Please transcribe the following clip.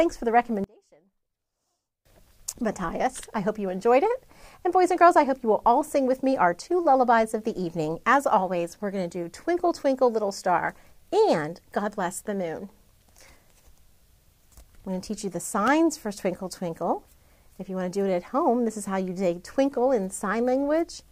Thanks for the recommendation, Matthias. I hope you enjoyed it. And boys and girls, I hope you will all sing with me our two lullabies of the evening. As always, we're going to do Twinkle, Twinkle, Little Star and God Bless the Moon. I'm going to teach you the signs for Twinkle, Twinkle. If you want to do it at home, this is how you say twinkle in sign language,